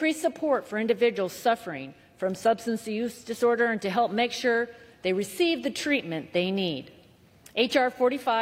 increase support for individuals suffering from substance use disorder and to help make sure they receive the treatment they need. H.R.